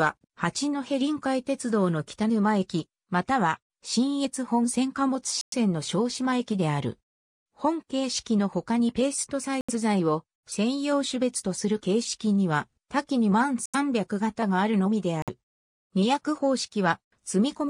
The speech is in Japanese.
は、八戸臨海鉄道の北沼駅、または、新越本線貨物支線の小島駅である。本形式の他にペーストサイズ材を専用種別とする形式には、多岐に万300型があるのみである。二役方式は、積み込